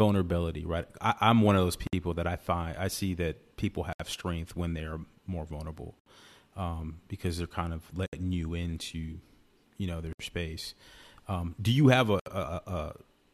vulnerability, right? I, am one of those people that I find, I see that people have strength when they're more vulnerable um, because they're kind of letting you into, you know, their space. Um, do you have a, a, a